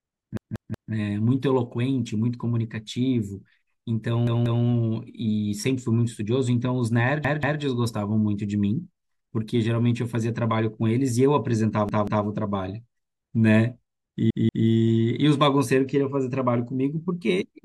é, muito eloquente, muito comunicativo, então, e sempre fui muito estudioso, então os nerds gostavam muito de mim, porque geralmente eu fazia trabalho com eles e eu apresentava o trabalho, né? E, e os bagunceiros queriam fazer trabalho comigo porque